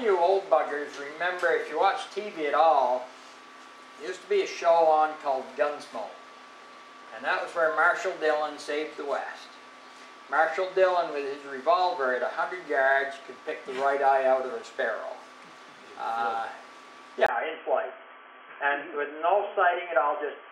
you old buggers remember, if you watch TV at all, there used to be a show on called Gunsmoke. And that was where Marshal Dillon saved the West. Marshal Dillon with his revolver at 100 yards could pick the right eye out of a sparrow. Uh, yeah, in flight. And with no sighting at all, just